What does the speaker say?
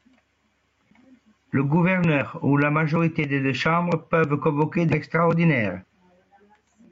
Le gouverneur ou la majorité des deux chambres peuvent convoquer des extraordinnaires.